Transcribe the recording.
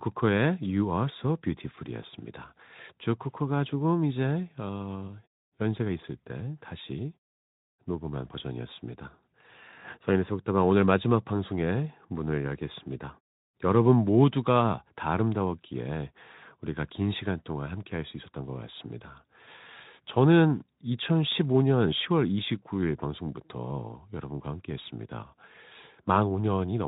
쿠커의 You Are So Beautiful이었습니다. 조 쿠커가 조금 이제 어, 연세가 있을 때 다시 녹음한 버전이었습니다. 서인의 속다방 오늘 마지막 방송에 문을 열겠습니다. 여러분 모두가 다 아름다웠기에 우리가 긴 시간 동안 함께할 수 있었던 것 같습니다. 저는 2015년 10월 29일 방송부터 여러분과 함께 했습니다. 만 5년이